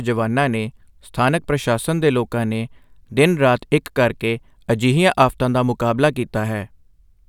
ਜਵਾਨਾਂ ਨੇ, ਸਥਾਨਕ ਪ੍ਰਸ਼ਾਸਨ ਦੇ ਲੋਕਾਂ ਨੇ ਦਿਨ ਰਾਤ ਇੱਕ ਕਰਕੇ ਅਜਿਹੀਆਂ ਆਫ਼ਤਾਂ ਦਾ ਮੁਕਾਬਲਾ ਕੀਤਾ ਹੈ।